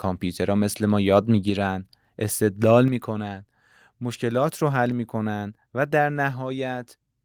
کامپیوترها مثل ما یاد میگیرن استدلال میکنن مشکلات رو حل میکنن و در نهایت